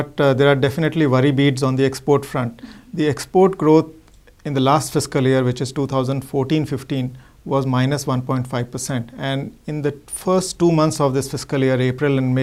uh, there are definitely worry beads on the export front. The export growth in the last fiscal year, which is 2014 15, was minus 1.5%. And in the first two months of this fiscal year, April and May,